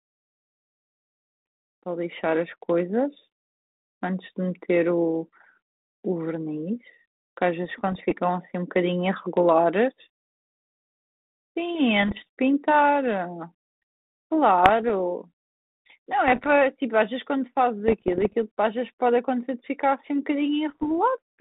para lixar as coisas antes de meter o, o verniz, porque às vezes quando ficam assim um bocadinho irregulares, sim, é antes de pintar, claro. Não, é para, tipo, às vezes quando fazes aquilo, aquilo às vezes pode acontecer de ficar assim um bocadinho irregular,